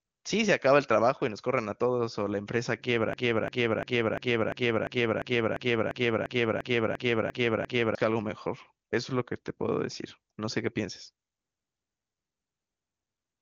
Sí, se acaba el trabajo y nos corran a todos o la empresa quiebra, busca algo mejor. Eso es lo que te puedo decir. No sé qué pienses.